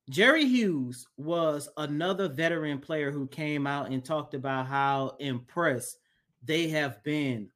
Jerry Hughes was another veteran player who came out and talked about how impressed they have been